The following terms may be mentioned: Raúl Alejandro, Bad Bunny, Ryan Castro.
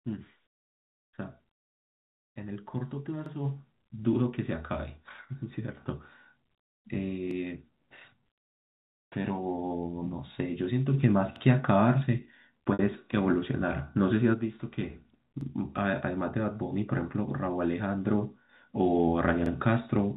mm. O sea, en el corto plazo, dudo que se acabe, ¿cierto? Eh, pero no sé, yo siento que más que acabarse, puedes evolucionar. No sé si has visto que, mm, a- además de Bad Bunny, por ejemplo, Raúl Alejandro o Ryan Castro